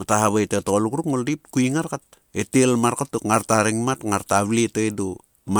Ngata havae te o tgoluk ngoldeip tkuing ngar kat. E tel mar kotok ngar ta rengmat ngorta vle to edo. Mar